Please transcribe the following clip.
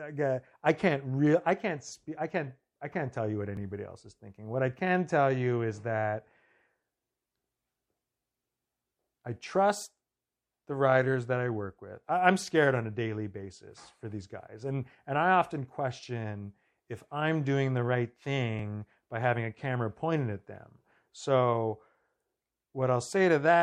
i can't real i can't speak i can't I can't tell you what anybody else is thinking. What I can tell you is that I trust the writers that I work with. I, am scared on a daily basis for these guys. And, and I often question if I'm doing the right thing by having a camera pointed at them. So, what I'll say to that